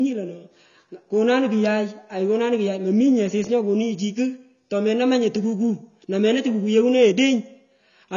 lo no kananu kuyai aikonanu kuyai aikonanu kuyai mominye asis nyokonunyi chii kugh tomonamanyinye tukuku, nonmena tukuku morunai odeny